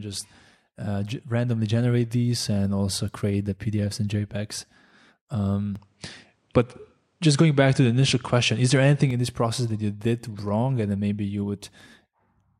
just uh, g- randomly generate these and also create the PDFs and JPEGs. Um, but just going back to the initial question, is there anything in this process that you did wrong and then maybe you would